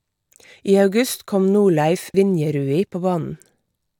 I august kom Norleiv Vinjerui på banen.